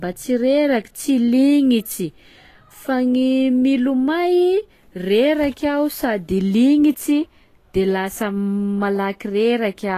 mba tsy reraky, tsy lignitsy fa gny milomay reraky aho sady lignitsy de lasa m- malaky reraky